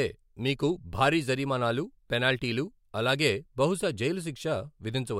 మీకు భారీ జరిమానాలు, పెనాల్టీలు, అలాగే బహుశా జైలు శిక్ష విధించవచ్చు.